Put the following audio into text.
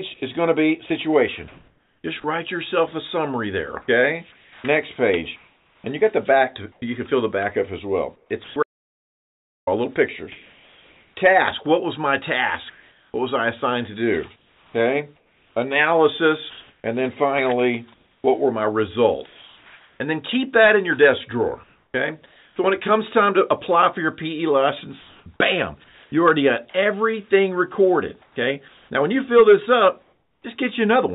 is going to be situation. Just write yourself a summary there, okay? Next page. And you got the back to, to, you can fill the back up as well. It's graph draw little pictures. Task. What was my task? What was I assigned to do? Okay. Analysis. And then finally, what were my results? And then keep that in your desk drawer. Okay, so when it comes time to apply for your PE license, bam, you already got everything recorded. Okay, now when you fill this up, just get you another